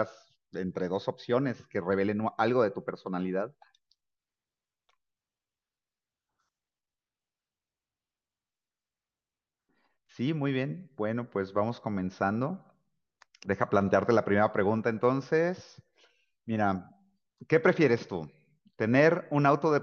entre dos opciones que revelen u- algo de tu personalidad. Sí, muy bien. Bueno, pues vamos comenzando. Deja plantearte la primera pregunta entonces. Mira, ¿qué prefieres tú? ¿Tener un auto